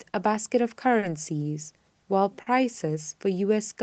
A basket of currencies while prices for U S